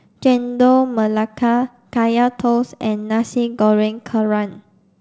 Chendol Melaka Kaya Toast and Nasi Goreng Kerang